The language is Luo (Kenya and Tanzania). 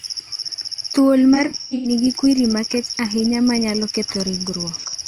Thuol mar pi nigi kwiri makech ahinya manyalo ketho rigruok